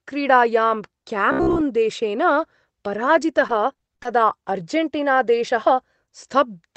क्रीडायां क्यामरून्देशेन पराजितः तदा आर्जेण्टीनादेशः स्तब्धः